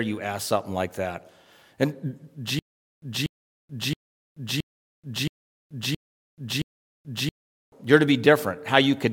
you ask something like that? And Jesus You're to be different, how you